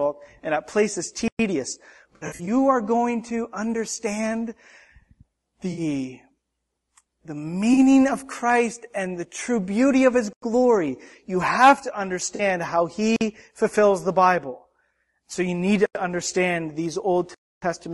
and at places tedious, but if you are going to understand the the meaning of Christ and the true beauty of His glory, you have to understand how He fulfills the Bible. So you need to understand these Old Testament